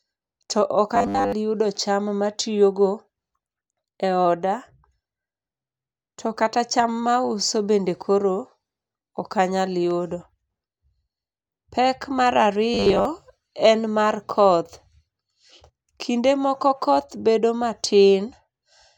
to okanyal yudo cham ma tiyo go e oda, to kata cham mauso bende koro okanyal yudo. Pek marariyo, en mar koth. Kinde moko koth bedo matin